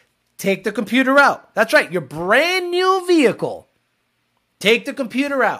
Take the computer out. That's right, your brand new vehicle. Take the computer out,